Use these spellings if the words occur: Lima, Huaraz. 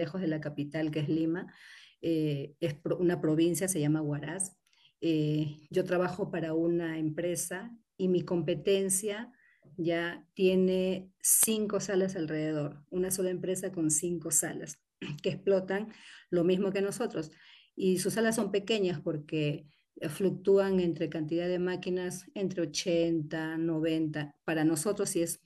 lejos de la capital, que es Lima, eh, es pro- una provincia, se llama Huaraz. Eh, yo trabajo para una empresa y mi competencia ya tiene cinco salas alrededor, una sola empresa con cinco salas que explotan lo mismo que nosotros. Y sus salas son pequeñas porque eh, fluctúan entre cantidad de máquinas entre 80, 90. Para nosotros sí es